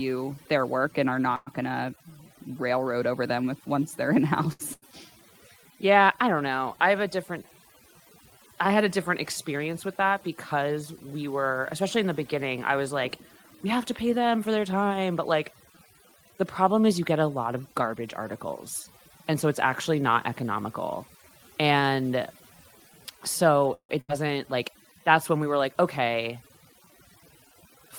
value their work and are not going to railroad over them if once they're in house yeah i don't know i have a different i had a different experience with that because we were especially in the beginning i was like we have to pay them for their time but like the problem is you get a lot of garbage articles. And so it's actually not economical. And so it doesn't like, that's when we were like, okay.